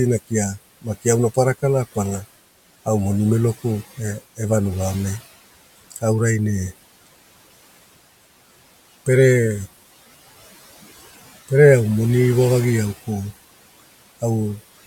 tina maki auna para kalaa kwalana au moni meloku e vanuga aonai aurai ne pere pere au moni wovagi auku au